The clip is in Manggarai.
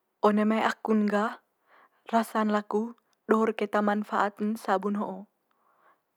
One mai aku'n gah, rasa'n laku do'r keta manfaat'n sabun ho'o.